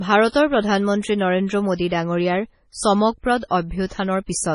ভাৰতৰ প্ৰধানমন্ত্ৰী নৰেন্দ্ৰ মোডী ডাঙৰীয়াৰ চমকপ্ৰদ অভ্যুথানৰ পিছত